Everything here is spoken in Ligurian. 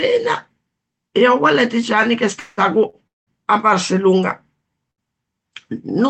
Zena e oua l'é dex'anni che staggo à Barçeloña. No